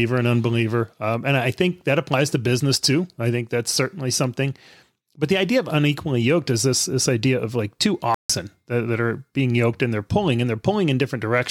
and unbeliever. Um, and I think that applies to business too. I think that's certainly something. But the idea of unequally yoked is this this idea of like two oxen that, that are being yoked and they're pulling and they're pulling in different directions.